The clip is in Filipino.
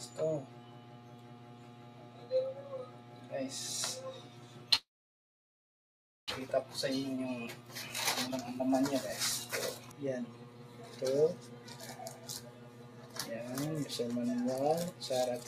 Gusto. Guys. Pakita ko sa inyo yung ang laman niya, guys. Yan. Ito. Yan. Measurement 1. Sa